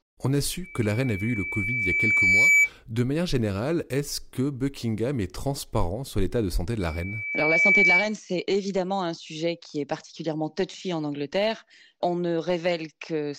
On a su que la reine avait eu le Covid il y a quelques mois. De manière générale, est-ce que Buckingham est transparent sur l'état de santé de la reine Alors la santé de la reine, c'est évidemment un sujet qui est particulièrement touchy en Angleterre. On ne révèle que ce